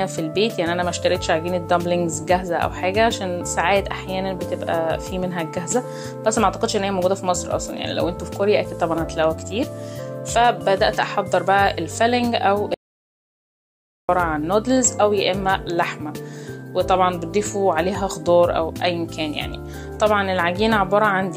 في البيت يعني انا ما اشتريتش عجينه دامبلينجز جاهزه او حاجه عشان ساعات احيانا بتبقى في منها الجاهزه بس ما اعتقدش ان هي موجوده في مصر اصلا يعني لو انتوا في كوريا اكيد طبعا هتلاقوها كتير فبدات احضر بقى الفيلنج او عباره عن نودلز او يا اما لحمه وطبعا بتضيفوا عليها خضار او اي كان يعني طبعا العجينه عباره عن